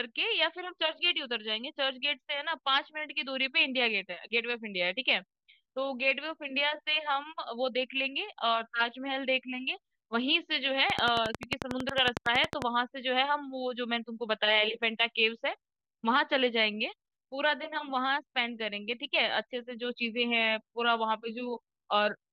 के या फिर हम चर्च गेट ही उतर जाएंगे चर्च गेट से है ना पांच मिनट की दूरी पे इंडिया गेट है गेटवे ऑफ इंडिया है ठीक है तो गेटवे ऑफ इंडिया से हम वो देख लेंगे और ताजमहल देख लेंगे वहीं से जो है अ, क्योंकि समुद्र का रास्ता है तो वहां से जो है हम वो जो मैंने तुमको बताया एलिफेंटा केव्स है वहां चले जाएंगे पूरा दिन हम वहां स्पेंड करेंगे ठीक है अच्छे से जो चीजें हैं पूरा वहां पे जो और